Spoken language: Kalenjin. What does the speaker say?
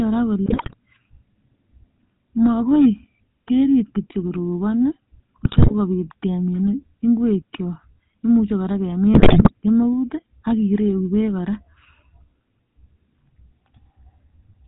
kole makoi kerib kityo korobon ii sikobit kemin ikwek kyok imuche koraa kemin en kemeut ak kireu beek koraa